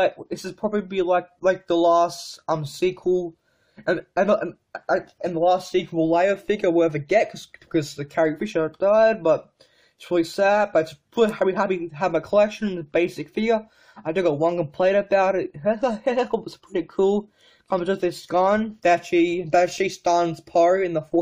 this is probably be like like the last um sequel, and and and, and the last sequel Leia figure we'll ever get because the Carrie Fisher died, but it's really sad. But it's really happy to have my collection the basic figure. I took a long complaint about it. it was pretty cool. I'm just this gone that she that she stuns Poe in the Force